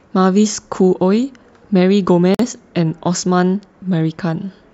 Mavis Khoo Oei Mary Gomes and Osman Merican